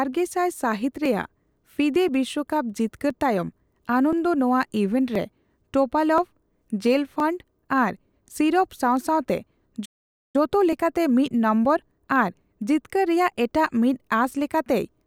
ᱵᱟᱨᱜᱮᱥᱟᱭ ᱥᱟᱦᱤᱛ ᱨᱮᱭᱟᱜ ᱯᱷᱤᱫᱮ ᱵᱤᱥᱣᱚᱠᱟᱯ ᱡᱤᱛᱠᱟᱹᱨ ᱛᱟᱭᱚᱢ, ᱟᱱᱚᱱᱫᱚ ᱱᱚᱣᱟ ᱤᱵᱷᱮᱱᱴ ᱨᱮ ᱴᱳᱯᱟᱞᱚᱵᱷ, ᱡᱮᱞᱯᱷᱟᱱᱰ ᱟᱨ ᱥᱤᱨᱚᱵᱷ ᱥᱟᱣᱼᱥᱟᱣᱛᱮ ᱡᱚᱛᱚᱞᱮᱠᱟᱛᱮ ᱢᱤᱛ ᱱᱚᱢᱵᱚᱨ ᱟᱨ ᱡᱤᱛᱠᱟᱹᱨ ᱨᱮᱭᱟᱜ ᱮᱴᱟᱜ ᱢᱤᱫ ᱟᱸᱥ ᱞᱮᱠᱟᱛᱮᱭ